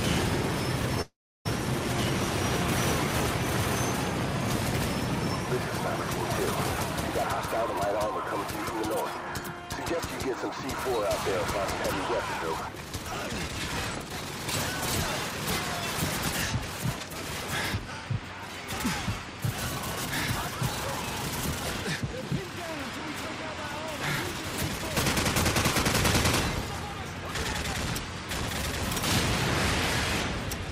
This is Sniper Team 2. You got hostiles and light armor coming to you from the north. Suggest you get some C4 out there and find some heavy weapons, over.